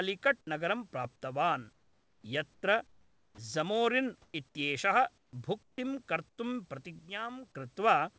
कालिकट् नगरं प्राप्तवान्, यत्र ज़मोरिन् इत्येषः भुक्तिं कर्तुं प्रतिज्ञां कृत्वा,